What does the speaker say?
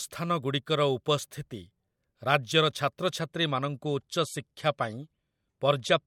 ସଂସ୍ଥାନଗୁଡ଼ିକର ଉପସ୍ଥିତି ରାଜ୍ୟର ଛାତ୍ରଛାତ୍ରୀମାନଙ୍କୁ ଉଚ୍ଚଶିକ୍ଷା ପାଇଁ ପର୍ଯ୍ୟାପ୍ତ